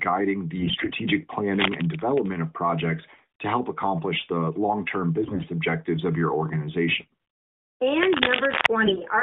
guiding the strategic planning and development of projects to help accomplish the long term business objectives of your organization. And number 20, our